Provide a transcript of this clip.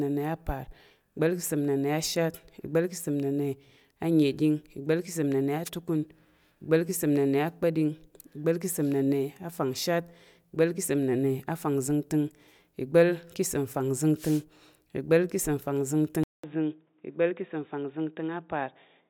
nnəna̱ apar, ìgbá̱l ka̱ ìsəm nnəna̱ shat, ìgbá̱l ka̱ ìsəm nnəna̱ anəɗing, ìgbá̱l ka̱ ìsəm nnəna̱ atukun, ìgbá̱l ka̱ ìsəm nnəna̱ akpa̱ɗing, ìgbá̱l ka̱ ìsəm nnəna̱ afangshat, ìgbá̱l ka̱ ìsəm nnəna̱ afangzəngtəng, ìgbá̱l ka̱ ìsəm fangzəngtəng, ìgbá̱l ka̱ ìsəm fangzəngtəng azəng, ìgbá̱l ka̱ ìsəm fangzəngtəng apar,